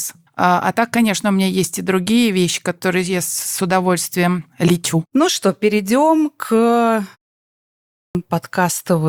а, а так, конечно, у меня есть и другие вещи, которые я с удовольствием лечу. Ну что, перейдем к подкастовым